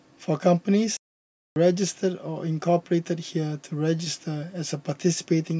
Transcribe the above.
for companies registered or incorporated here to register as a participating